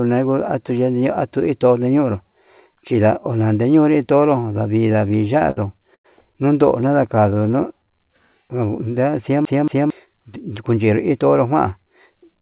neguo, atuu yenii iho atu ituu ñeñonro chinrá unandiñore toro, ndavi ndavi yanró nundo nanda kanduno ndunda siempre, dindukyenro iin ndoro kuan,